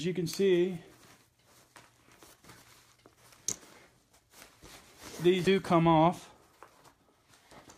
you can see, these do come off.